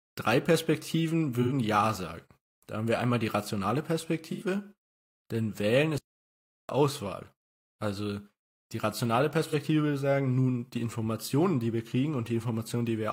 Drei Perspektiven würden Ja sagen. Da haben wir einmal die rationale Perspektive, denn wählen ist Auswahl. Also die rationale Perspektive würde sagen, nun die Informationen, die wir kriegen und die Informationen, die wir